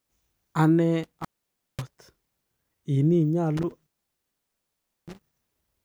Ane ini nyalu